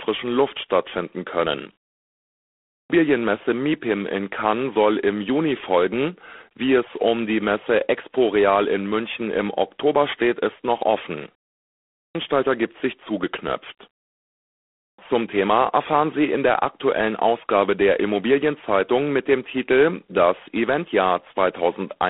frischen Luft stattfinden können. Immobilienmesse MIPIM in Cannes soll im Juni folgen. Wie es um die Messe Expo Real in München im Oktober steht, ist noch offen. Veranstalter gibt sich zugeknöpft. zum Thema erfahren Sie in der aktuellen Ausgabe der Immobilienzeitung mit dem Titel Das Eventjahr